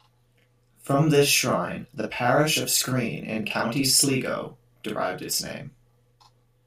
From this shrine the parish of Skreen in County Sligo derived its name.